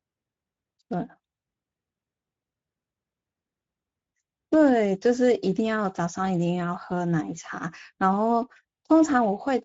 嗯对，就是一定要早上一定要喝奶茶，然后通常我会